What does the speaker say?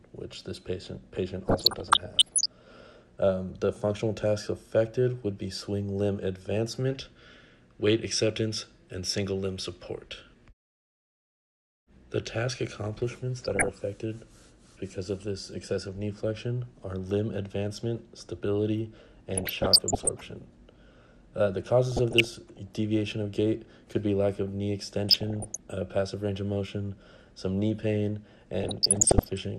which this patient patient also doesn't have. Um, the functional tasks affected would be swing limb advancement, weight acceptance, and single limb support. The task accomplishments that are affected because of this excessive knee flexion are limb advancement, stability, and shock absorption. Uh, the causes of this deviation of gait could be lack of knee extension, uh, passive range of motion, some knee pain, and insufficient